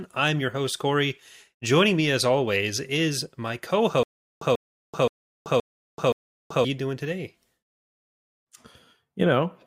I'm your host, Corey. Joining me, as always, is my co host, you doing today? You know,